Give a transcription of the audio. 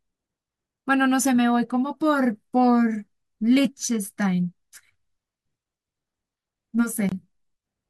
Bueno, no sé, me voy como por, por Liechtenstein. No sé.